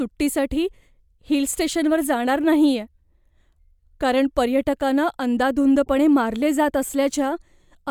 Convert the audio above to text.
सुट्टीसाठी हिल स्टेशनवर जाणार नाहिये, कारण पर्यटकांना अंदाधुंदपणे मारले जात असल्याच्या